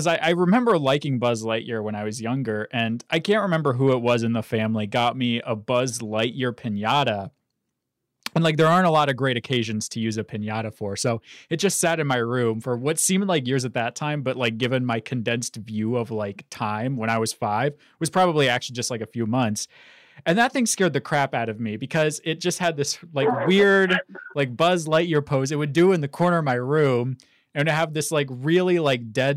I, I, remember liking Buzz Lightyear when I was younger, and I can't remember who it was in the family got me a Buzz Lightyear pinata. And like, there aren't a lot of great occasions to use a pinata for. So it just sat in my room for what seemed like years at that time, but like, given my condensed view of like time when I was five, was probably actually just like a few months. And that thing scared the crap out of me because it just had this like weird, like Buzz Lightyear pose it would do in the corner of my room and have this like really like dead